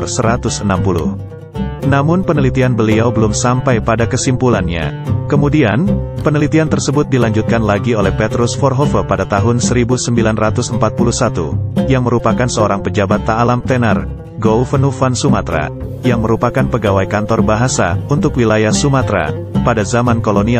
160. Namun penelitian beliau belum sampai pada kesimpulannya. Kemudian, penelitian tersebut dilanjutkan lagi oleh Petrus Vorhoeve pada tahun 1941, yang merupakan seorang pejabat Ta'alam Tenar, van Sumatra, yang merupakan pegawai kantor bahasa untuk wilayah Sumatra pada zaman kolonial